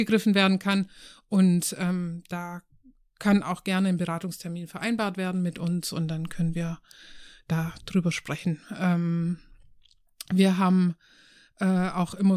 zugegriffen werden kann. Und ähm, da kann auch gerne ein Beratungstermin vereinbart werden mit uns und dann können wir da drüber sprechen. Ähm, wir haben äh, auch immer